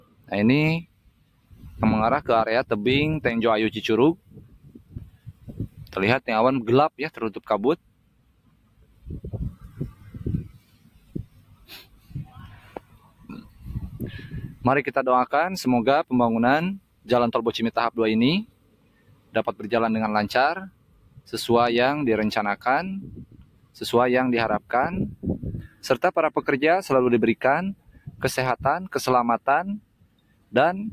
Nah, ini mengarah ke area tebing Tenjo Ayu Cicurug. Terlihat nih awan gelap ya, tertutup kabut. Mari kita doakan semoga pembangunan Jalan Tol Bocimi tahap 2 ini dapat berjalan dengan lancar sesuai yang direncanakan, sesuai yang diharapkan serta para pekerja selalu diberikan kesehatan, keselamatan, dan